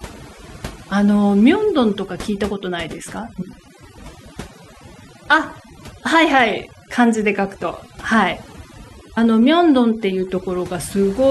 あの、ミョンドンとか聞いたことないですかあ、はいはい、漢字で書くと。はい。あの、ミョンドンっていうところがすご